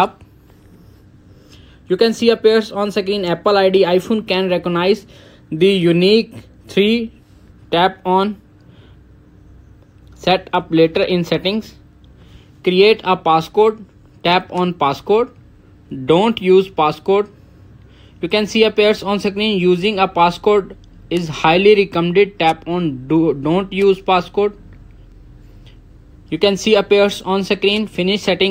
up. You can see appears on screen Apple ID iPhone can recognize the unique 3. Tap on set up later in settings. Create a passcode. Tap on passcode. Don't use passcode. You can see appears on screen using a passcode is highly recommended. Tap on do, don't use passcode you can see appears on screen finish setting